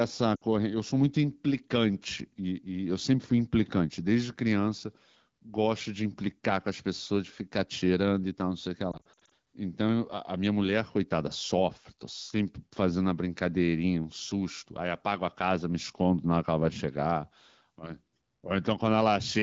essa corrente. Eu sou muito implicante e, e eu sempre fui implicante. Desde criança, gosto de implicar com as pessoas, de ficar tirando e tal, não sei o que lá. Então, eu- a, a minha mulher, coitada, sofre. Tô sempre fazendo a brincadeirinha, um susto. Aí apago a casa, me escondo na hora que ela vai chegar. Ou ou então, quando ela chega,